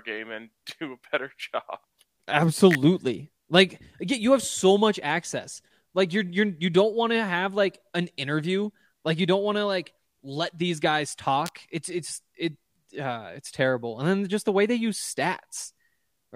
game and do a better job. Absolutely. Like again, you have so much access. Like you're you're you don't want to have like an interview. Like you don't want to like let these guys talk. It's it's it uh, it's terrible. And then just the way they use stats,